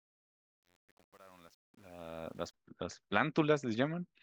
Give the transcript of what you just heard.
eh, se compraron las, la- las, las plántulas, les llaman,